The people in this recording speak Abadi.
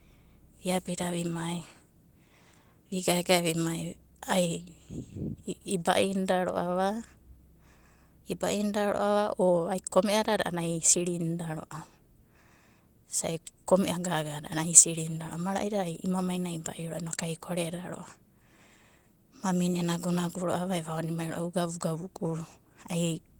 Viabi vimai vigaegae vimai iba'inda ro'ava o ai kome'adada ai isirinda ro'ava isai kome'a gagadada a'anai isirinda ro'ava. Mara'idada a'ana imamainai iba'inda ro'ava ai ikoreda ro'ava. Mamina enagunagu ro'ava evaonimaiva viguru. Ai